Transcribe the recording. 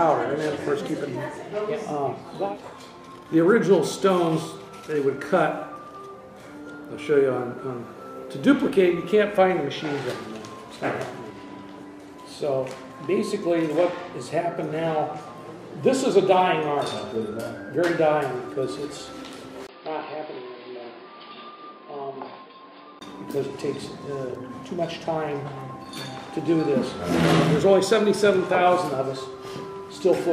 powder, and then of course keeping um, the original stones they would cut. I'll show you on, on to duplicate. You can't find the machines anymore. So basically, what has happened now, this is a dying art. Very dying because it's not happening anymore. Um, because it takes uh, too much time to do this. There's only 77,000 of us still floating